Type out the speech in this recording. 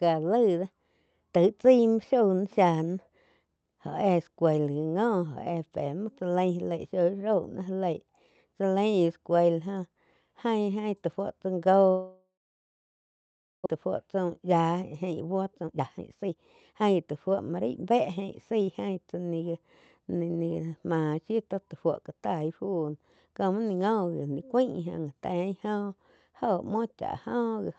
ká laíg do taig chái muo shoi náh shaí náh óh éh escuela já ngo óh éh pe muo tsá lain já lei shoí roi náh já léi tsá lain escuela jóh jain, jain tá fuo tsá jo, tá fuo tsá úh yía aig buo chá úh yía zái ain gi ta fuo maraí bé jaín zái tsá ni-ni máh shiu tó tá fuo ká tá íh fu noh jóh muo nih ngo wi ni cuáin jóh gá tein joh joh muo chá joh já